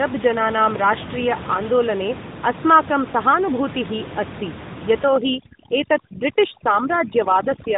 अरब् जनानां राष्ट्रिय आन्दोलने अस्माकं सहानुभूतिः अस्ति, यतो हि एतत् ब्रिटिश् साम्राज्यवादस्य